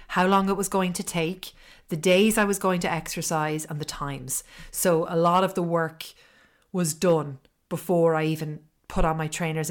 how long it was going to take, the days I was going to exercise, and the times. So a lot of the work was done before I even put on my trainers